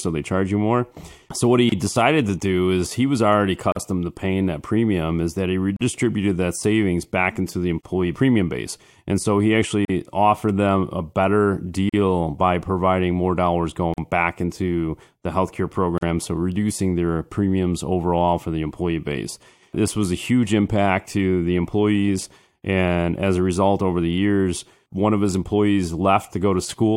so they charge you more. So what he decided to do is he was already accustomed to paying that premium is that he redistributed that savings back into the employee premium base. And so he actually offered them a better deal by providing more dollars going back into the healthcare program, so reducing their premiums overall for the employee base. This was a huge impact to the employees and as a result over the years one of his employees left to go to school,